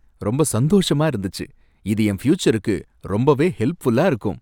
ரொம்ப சந்தோஷமா இருந்துச்சு, இது என் ஃப்யூச்சருக்கு ரொம்பவே ஹெல்ப்ஃபுல்லா இருக்கும்